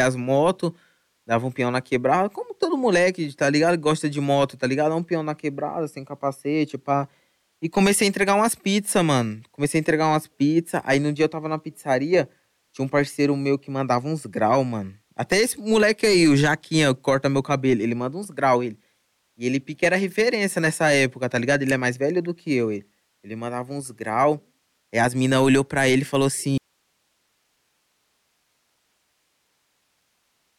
as motos Dava um peão na quebrada, como todo moleque, tá ligado? Gosta de moto, tá ligado? Um peão na quebrada, sem capacete, pá. E comecei a entregar umas pizzas, mano. Comecei a entregar umas pizzas. Aí no dia eu tava na pizzaria, tinha um parceiro meu que mandava uns grau, mano. Até esse moleque aí, o Jaquinha, corta meu cabelo. Ele manda uns grau, ele. E ele pique era referência nessa época, tá ligado? Ele é mais velho do que eu, ele. Ele mandava uns grau. E as mina olhou pra ele e falou assim: